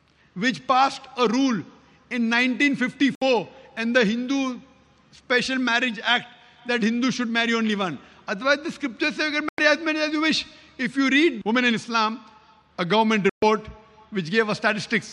which passed a rule in 1954 and the Hindu Special Marriage Act that Hindus should marry only one. Otherwise, the scriptures say you can marry as many as you wish. If you read Women in Islam, a government report which gave us statistics